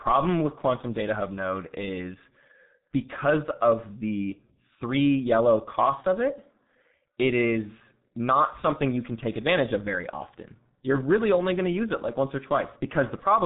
problem with quantum data hub node is because of the three yellow cost of it, it is not something you can take advantage of very often. You're really only going to use it like once or twice because the problem